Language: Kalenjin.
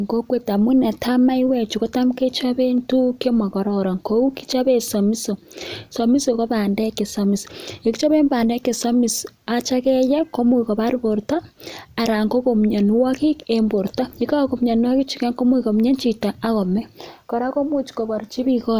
kokwet amu netai maiwechu ketam kechobe tuguk chemokororon amu kechobe somiso somiso kobandek chesomis kichobe bandek chesomis atya keye komuch kobar borto anan koku mianwokik eng borto yekaku mianwokichu komianc hito akome kora kmuch koborchi bik